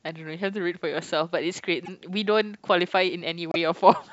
I don't know you have to read for yourself but it's great we don't qualify in anyway or